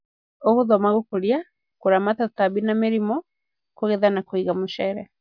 Ũgũthoma gũkũria, kũramata tũtambi na mĩrimũ, kũgetha na kũiga mũcere